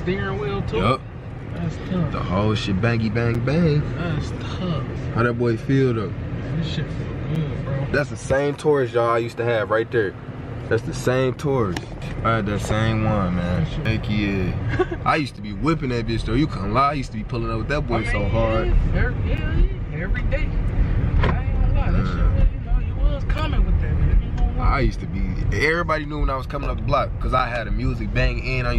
steering wheel too. Yup. That's tough. The whole shit bangy bang bang. That's tough. How that boy feel though? This shit feel good, bro. That's the same Taurus y'all I used to have right there. That's the same Taurus. I had that same one, man. Thank you. I used to be whipping that bitch though. You couldn't lie. I used to be pulling up with that boy I mean, so hard. Yeah, yeah, every day. I ain't gonna lie, that shit, you know, you was coming with that, man. I used to be, everybody knew when I was coming up the block because I had a music bang in. I